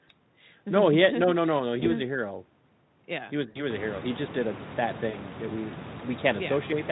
no, he had, no no no no. He was a hero. Yeah, he was was a hero. He just did a that thing that we we can't associate yeah.